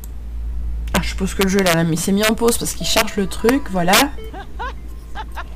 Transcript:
Ah, je suppose que le jeu, là, il s'est mis en pause parce qu'il charge le truc, voilà.